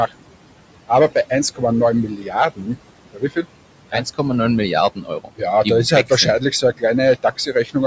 machen? Aber bei 1,9 Milliarden, oder wie viel? 1,9 Milliarden Euro. Ja, da ist halt wahrscheinlich so eine kleine Taxirechnung